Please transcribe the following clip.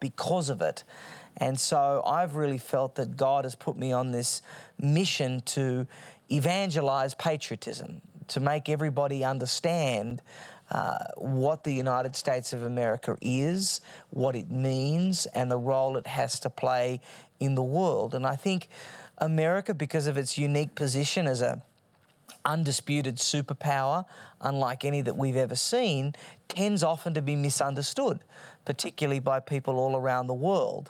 because of it. And so I've really felt that God has put me on this mission to evangelize patriotism, to make everybody understand uh, what the United States of America is, what it means, and the role it has to play in the world. And I think America, because of its unique position as a undisputed superpower, unlike any that we've ever seen, tends often to be misunderstood, particularly by people all around the world.